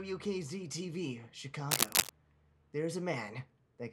WKZ TV, Chicago. There's a man that